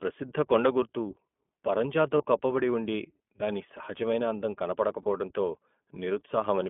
ప్రసిద్ధ కొండగుర్తు పరంజాతో కప్పబడి ఉండి, దాని సహజమైన అందం కనపడకపోవడంతో నిరుత్సాహమనిపించింది.